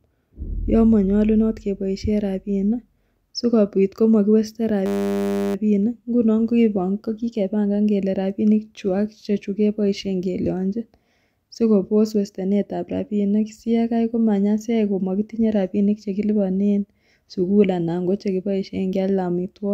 yoon monyolunot keboishen rabinik sikobit komokiwesten rabinik, ng'unon ko kikebang'an kelee rabinik chuu ak ichechu keboishen kelionjin sikobos westenetab rabinik sikai yekai komanyasech komokitinye rabinik chekiliponen sukul anan chekiboishen kial amitwokik,